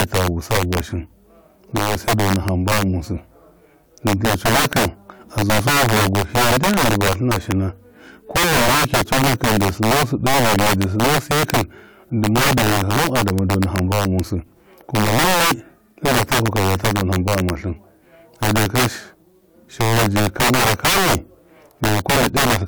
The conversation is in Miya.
kita busa vɔshɨmi dɨ buse dɔna hamba ghamu sɨ cɔnakɨn a zusu vɔgwahiyai ndyam dɨ batlina shika kɔwene ki cɔnakɨn dɨ sɨnusɨ de vevi dɨ sɨnusɨ yikṫm dɨma dɔma wihamu adama dɔna hamba ghamusɨ, kuma lallai tlɨnda ta kɔkari data dɔna hamba ghamatlɨn sai dai kɔsh shawara ji kamara kani maimakɔn dɨ diya darhɨ